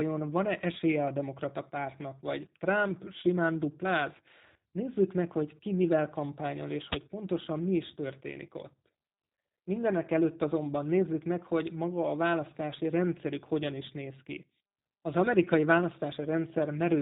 vajon van-e esélye a demokrata pártnak, vagy Trump simán dupláz? Nézzük meg, hogy ki mivel kampányol, és hogy pontosan mi is történik ott. Mindenek előtt azonban nézzük meg, hogy maga a választási rendszerük hogyan is néz ki. Az amerikai választási rendszer merőben